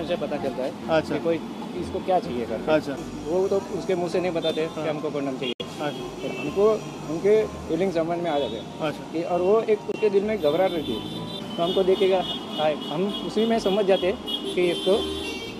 से पता चलता है कि अच्छा। कोई इसको क्या चाहिए कर अच्छा वो तो उसके मुंह से नहीं बताते हाँ। कि हमको कॉन्डम चाहिए अच्छा। तो हमको उनके फीलिंग समझ में आ जाते हैं अच्छा और वो एक उसके दिल में घबराहट रहती है तो हमको देखेगा हम उसी में समझ जाते कि इसको